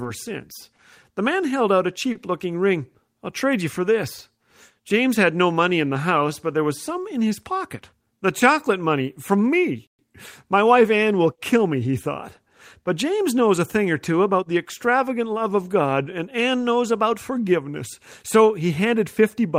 ever since. The man held out a cheap looking ring. I'll trade you for this. James had no money in the house, but there was some in his pocket. The chocolate money from me. My wife Anne will kill me, he thought. But James knows a thing or two about the extravagant love of God, and Anne knows about forgiveness. So he handed 50